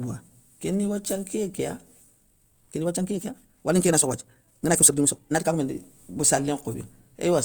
kéni i wathia nkiyé kéya, kéni i wathia nkiyé kéya. Wale nké na sokho wathia, ngana kou sardiŋou sokh, nati kagoumé nda bassalé nkhobinŋa, éywa